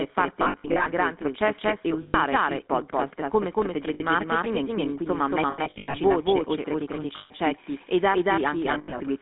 essere parte integrante del processo e usare il podcast come strategia di marketing e quindi insomma metterci la voce oltre che i concetti e darti anche la possibilità